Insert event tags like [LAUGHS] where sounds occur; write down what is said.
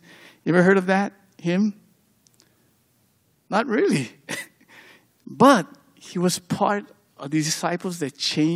You ever heard of that? Him? Not really. [LAUGHS] but he was part of the disciples that changed